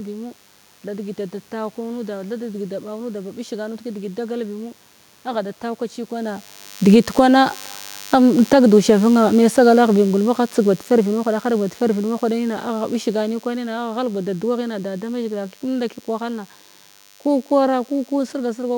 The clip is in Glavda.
bimo tha degida tau kwan huda thadegi tha da ɓaw nuda ba ɓish gan nud kədegit dagal bimo agha da da taukaci kwana degit kwana am tag du shuv nenna me sagalagh bi ngulma agha tseg bad farvid mahuɗa a haɗeg bad farvid magudin agha bigh gan nim kwanina agha ghalgh ba da duwaghina da da mazhigila kethekenda kethig kəwahalha ku kwara ku kwan sirga sirga